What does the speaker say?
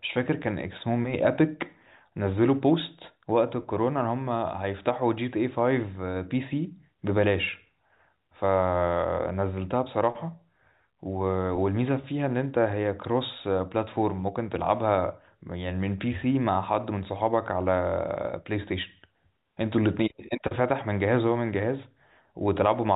مش فاكر كان اسمهم ايه ابيك نزلوا بوست وقت الكورونا ان هم هيفتحوا جي تي اي 5 بي سي ببلاش فنزلتها بصراحة و... والميزة فيها ان انت هي كروس بلاتفورم ممكن تلعبها يعني من بي سي مع حد من صحابك على بلاي ستيشن انتوا الاتنين انت فاتح من جهاز وهو من جهاز وتلعبوا مع